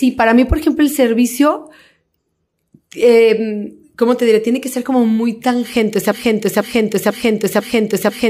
para mí, por ejemplo, el servicio, em, ¿cómo te diré? Tiene que ser como muy tangente. O sea,